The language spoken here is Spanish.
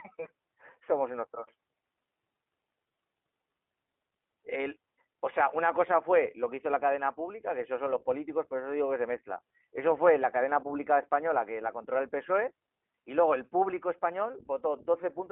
Somos unos trolls. el, o sea, una cosa fue lo que hizo la cadena pública, que eso son los políticos, por eso digo que se mezcla. Eso fue la cadena pública española que la controla el PSOE y luego el público español votó 12 puntos